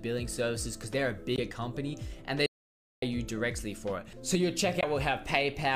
billing services services because they're a bigger company and they're you directly for it. So your checkout will have PayPal,